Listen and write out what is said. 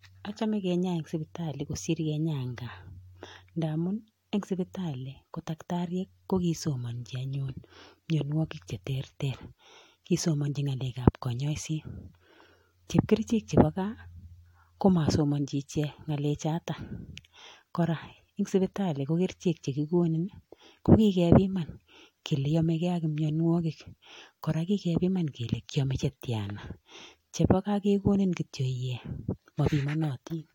Achame kenyaya eng sipitali kosir e g gaa, ndamun eng sipitali ko takitaryek ko kisomanji anyun mianwagik che ter ter. Kisomanji ngalet ab kayaiset . Chepkerichek Chebo gaa komasomanji ichek ng'alek chatak . Kora eng sipitali ko kerichek chekikonin, ko kikepiman kele yamegei ak mianwagik, kora kikepiman kele kiamei chetiana. Chebo gaa kekonin kityo iee mapinanatin.